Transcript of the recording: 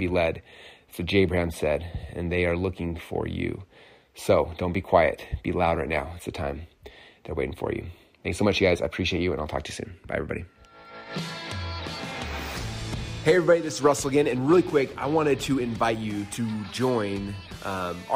be led. So Jay Abraham said, and they are looking for you. So don't be quiet. Be loud right now. It's the time. They're waiting for you. Thanks so much, you guys. I appreciate you, and I'll talk to you soon. Bye, everybody. Hey, everybody, this is Russell again, and really quick, I wanted to invite you to join um,